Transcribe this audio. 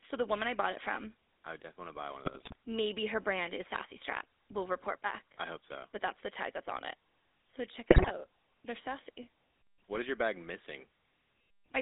so. The woman I bought it from. I would definitely want to buy one of those. Maybe her brand is Sassy Strap. We'll report back. I hope so. But that's the tag that's on it. So check it out. They're sassy. What is your bag missing? My